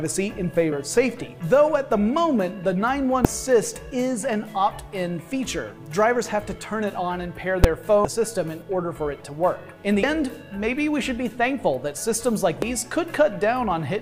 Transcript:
privacy in favor of safety, though at the moment the 911 assist is an opt-in feature. Drivers have to turn it on and pair their phone the system in order for it to work. In the end, maybe we should be thankful that systems like these could cut down on hit